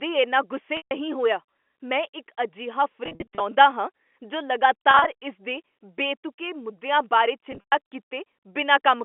ਇੰਨਾ ਗੁੱਸੇ ਨਹੀਂ ਹੋਇਆ। ਮੈਂ ਇੱਕ ਅਜਿਹਾ ਫਰਿੱਜ ਚਾਹੁੰਦਾ ਹਾਂ ਜੋ ਲਗਾਤਾਰ ਇਸ ਦੇ ਬੇਤੁਕੇ ਮੁੱਦਿਆਂ ਬਾਰੇ ਚਿੰਤਾ ਕੀਤੇ ਬਿਨਾਂ ਕੰਮ